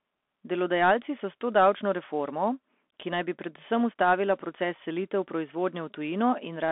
Delodajalci so s to davčno reformo, ki naj bi predvsem ustavila proces selitev proizvodnje v tujino in